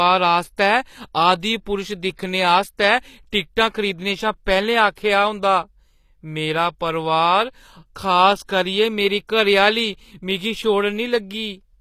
आस्तै "आदिपुरुष" दिक्खने आस्तै टिकटां खरीदने शा पैह्‌लें आखेआ होंदा। मेरा परोआर, खास करियै मेरी घरैआह्‌ली मिगी छोड़न निं लगी।